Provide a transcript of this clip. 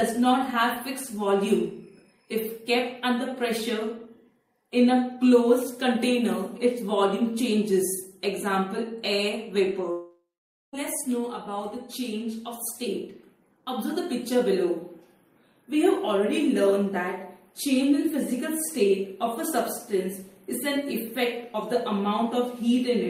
does not have fixed volume. If kept under pressure, in a closed container, its volume changes. Example, air vapor. let's know about the change of state. Observe the picture below. We have already learned that change in physical state of a substance is an effect of the amount of heat in